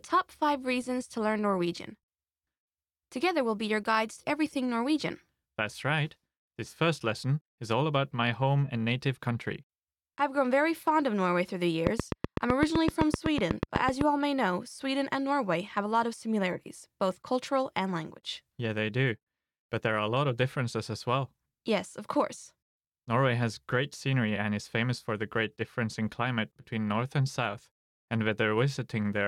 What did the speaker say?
Top 5 Reasons to Learn Norwegian. Together we'll be your guides to everything Norwegian. That's right. This first lesson is all about my home and native country. I've grown very fond of Norway through the years. I'm originally from Sweden, but as you all may know, Sweden and Norway have a lot of similarities, both cultural and language. Yeah, they do. But there are a lot of differences as well. Yes, of course. Norway has great scenery and is famous for the great difference in climate between north and south, and whether visiting there